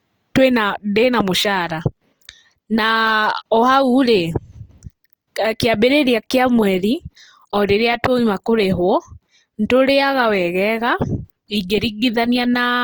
twĩna, ndĩna mũcara, na o hau rĩ, kĩambĩrĩria kĩa mweri orĩrĩa tuoima kũrĩhũo nĩ tũrĩaga wegega ingĩringithania na